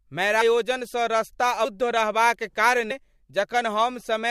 marathon आयोजनसँ रस्ता अवरुद्ध रहबाक कारणेँ जखन हम समय